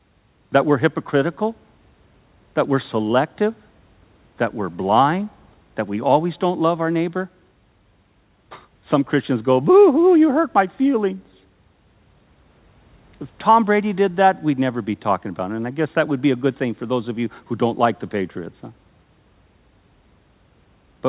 that we're hypocritical, that we're selective, that we're blind, that we always don't love our neighbor. Some Christians go, boo hoo, you hurt my feelings. If Tom Brady did that, we'd never be talking about it. And I guess that would be a good thing for those of you who don't like the Patriots. Huh? But